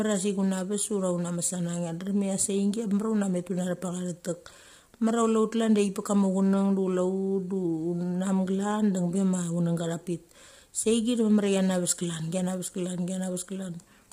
a sik nginoves ura unames sana mgia drem chia seingi abes mamar chia unamet una thek pacha thetek. Mamar a chule ut klan de ithik pekama chunang de chule ut du ut menem glan deng be ma chunga thak pit. Seingi de mamar chia chenechaves klan kenechaves klan kenechaves klan